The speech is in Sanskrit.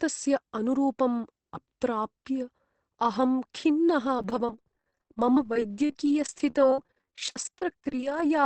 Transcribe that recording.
रक्तस्य अनुरूपम् अप्राप्य अहं खिन्नः अभवम्। मम वैद्यकीयस्थितौ शस्त्रक्रियायाः